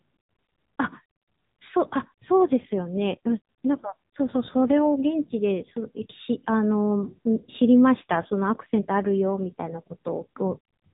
あ、そう、あ、そうですよね。あなんか、そうそう、それを現地で、そう、し、あの、ん知りました。そのアクセントあるよ、みたいなことを、こ